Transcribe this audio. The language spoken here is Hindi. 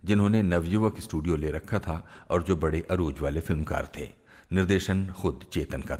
जिन्होंने नवयुवक स्टूडियो ले रखा था और जो बड़े अरूज वाले फिल्मकार थे निर्देशन खुद चेतन का